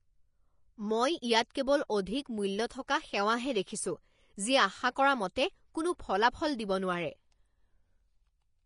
মই ইয়াত কেৱল অধিক মূল্য থকা সেৱাহে দেখিছো যি আশা কৰা মতে কোনো ফলাফল দিব নোৱাৰে।